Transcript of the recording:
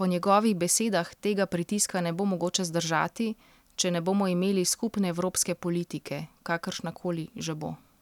Po njegovih besedah tega pritiska ne bo mogoče zdržati, če ne bomo imeli skupne evropske politike, kakršnakoli že bo.